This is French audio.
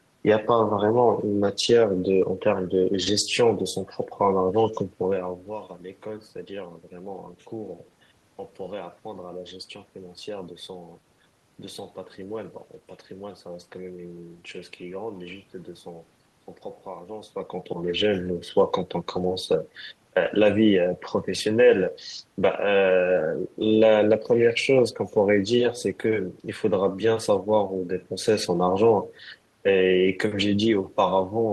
il n'y a pas vraiment une matière de, en termes de gestion de son propre argent qu'on pourrait avoir à l'école, c'est-à-dire vraiment un cours, on pourrait apprendre à la gestion financière de son de son patrimoine. Bon, le patrimoine, ça reste quand même une chose qui est grande, mais juste de son son propre argent, soit quand on est jeune, soit quand on commence euh, la vie euh, professionnelle, bah, euh, la, la première chose qu'on pourrait dire, c'est que il faudra bien savoir où dépenser son argent. Et comme j'ai dit auparavant